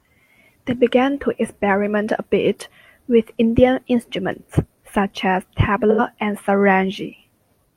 They began to experiment a bit with Indian instruments, such as tabla and sarangi.